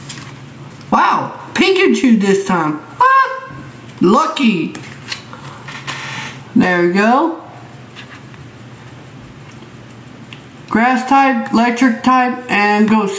wow, Pikachu this time. Ah, lucky. There we go. Grass type, electric type, and ghost